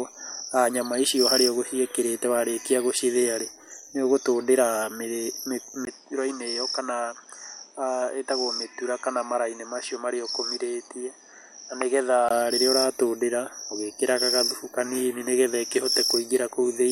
nyama icio harĩa ũgũciĩkĩrĩte warĩkia gũcithĩa rĩ, nĩ ũgũtũndĩra mĩtura-inĩ ĩyo kana ĩtagwo mĩtura kana mara-inĩ macio marĩa ũkũmirĩtie, na nĩgetha rĩrĩa ũratũndĩra ũgĩkĩraga gathubu kanini nĩgetha ĩkĩhote kũingĩra kũu